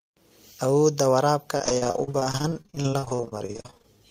Awoodda waraabka ayaa u baahan in la horumariyo.